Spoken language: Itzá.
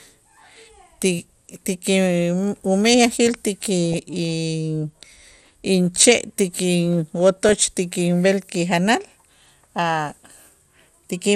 Ti ti ki umeyajil ti ki in- inche' ti kinwotoch ti kinb'el ti janal a' ti